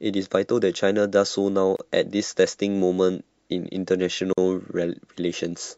IT is vital that China does so now at this testing moment in International relations